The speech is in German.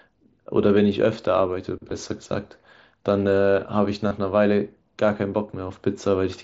oder wenn ich öfter arbeite, besser gesagt, dann äh, habe ich nach einer Weile gar keinen Bock mehr auf Pizza, weil ich die